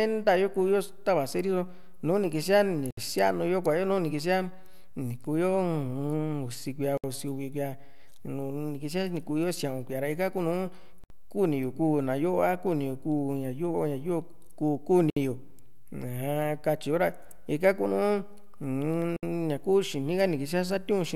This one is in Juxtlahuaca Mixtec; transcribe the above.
nta´yo ku´yo tava se´ri so tani kísia síanu yo kua´yo nu ni kísia ni ku´yo usi kuía usi uvi kuía uu-n nikísia nuku yo sia´un kuía ra ika kunu kuni yu kú na yo a kuni yu kú ña´yo kú´kuni yu ñaa katyiyo ra ika kúnu uun ña ku xinika ni kísia satiu´n xini